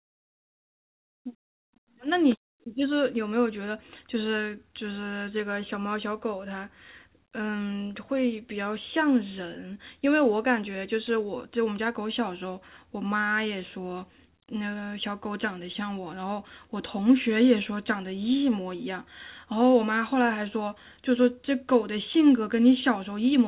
那你就是有没有觉得，就是就是这个小猫小狗它，嗯，会比较像人？因为我感觉就是我，就我们家狗小时候，我妈也说那个小狗长得像我，然后我同学也说长得一模一样，然后我妈后来还说，就说这狗的性格跟你小时候一模